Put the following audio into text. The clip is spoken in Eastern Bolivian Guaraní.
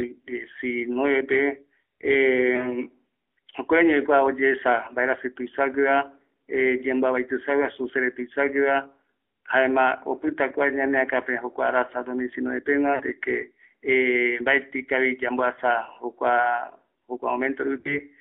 payandepo juripe, jukuraiñovi oyeesa kua mbaerasï tuisa gueva, yemboavai yuisa gueva, susere tuisa gueva, jaema opïta kua ñaneakape, jokua rarsape mokoï eta payandepo sau peva, de que mbaetï ikavi, yamboasa jokua momento rupi,